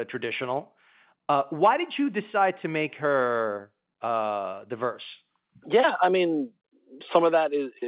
traditional. Uh, why did you decide to make her uh, diverse? Yeah, I mean, some of that is